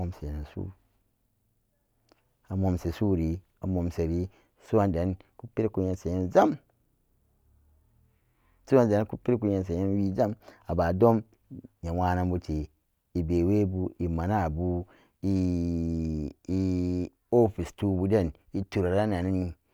amomsa nan su'u a momsi suri a'mmsari su'an deran kupiriku nyesa nyam wiijam aba dom nee nwananbu te ebewebu emanabu eofis tubuden eturara nanni